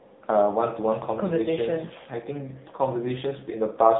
uh one to one conversations I think conversations in the past